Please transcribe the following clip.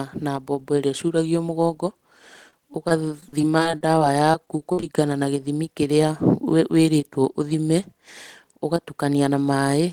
na mbombo ĩrĩa ĩcuragio mũgongo, ũgathima ndawa yaku kũringana na gĩthimi kĩrĩa wĩrĩtwo ũthime, ũgatukania na maĩ,